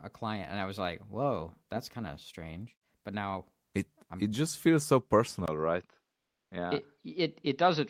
a client, and I was like, "Whoa, that's kind of strange." But now it I'm, it just feels so personal, right? Yeah. It, it, it does at